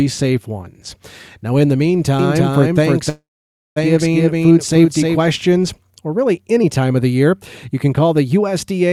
be safe ones. Now, in the meantime, for Thanksgiving food safety questions, or really any time of the year, you can call the USDA